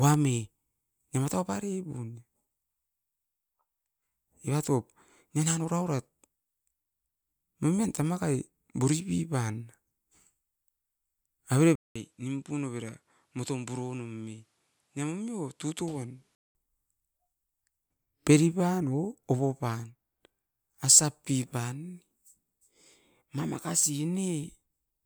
wami ematau paripun. Eva top ne nan uraurat momion tamakai bori pipan, avere pai nimpu novera motom purou num ne. Nia om nio tutuen, peri pan o opopan, asap pipan ne? Ma makasi ne,